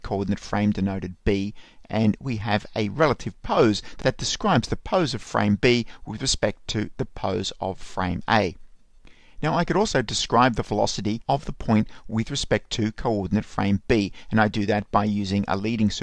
coordinate frame denoted B, and we have a relative pose that describes the pose of frame B with respect to the pose of frame A. Now I could also describe the velocity of the point with respect to coordinate frame B, and I do that by using a leading